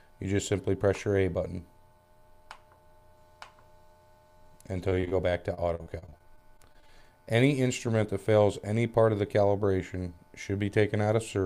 you just simply press your A button until you go back to AutoCal. Any instrument that fails any part of the calibration should be taken out of